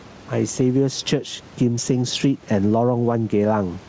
My Saviour's Church Kee Seng Street and Lorong One Geylang